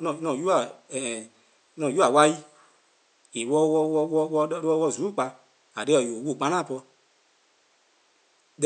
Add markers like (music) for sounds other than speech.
wai 'weh :en (hesitation) on 'ye-a :zuku'-' kpa. :eh :korn dhih-eh, on ne-uh 'zorn po.